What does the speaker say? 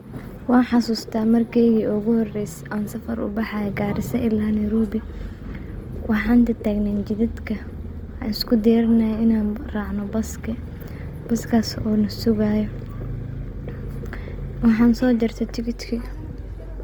Waan xasuusta markeeygi oogu horeeyse aan safar ubaxaaye garissa ilaa Nairobi, waxaan tagtaagneen jidadka aan isku diyaarinaaye inaan raacno buska, buskaas oo nasugaayo, waxaan soo jarte tikitki.